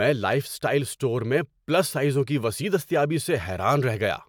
Life style store میں plus سائزوں کی وسیع دستیابی سے حیران رہ گیا۔